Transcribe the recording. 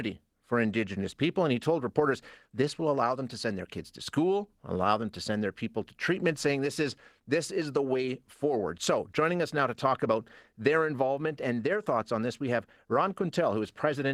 for Indigenous people. And he told reporters this will allow them to send their kids to school, allow them to send their people to treatment, saying this is this is the way forward. So joining us now to talk about their involvement and their thoughts on this, we have Ron Quintal, who is president